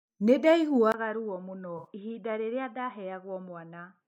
Nĩ ndaiguaga ruo mũno ihinda rĩu rĩrĩa ndaheagwo mwana